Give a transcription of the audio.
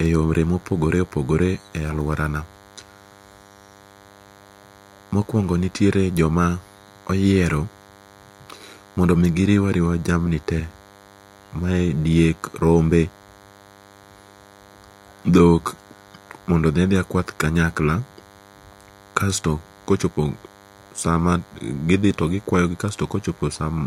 e yore mopogore opogore e aluorana, mokuongo nitiere jama oyiero mondo mi giriu ariwa jamni te, mae diek, rombe, dhok modo othia thia kwath kanyakla kasto kochopo sama githi to gikwayogi kasto kochopo